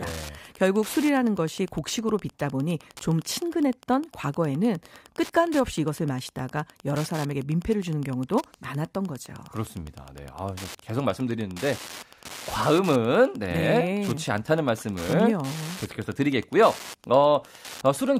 네. 결국 술이라는 것이 곡식으로 빚다 보니 좀 친근했던 과거에는 끝간데 없이 이것을 마시다가 여러 사람에게 민폐를 주는 경우도 많았던 거죠. 그렇습니다. 네. 아, 계속 말씀드리는데 과음은 네, 네. 좋지 않다는 말씀을 그럼요. 계속해서 드리겠고요. 어, 어, 술은